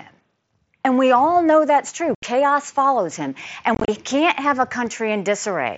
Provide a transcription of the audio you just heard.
And we all know that's true. Chaos follows him. And we can't have a country in disarray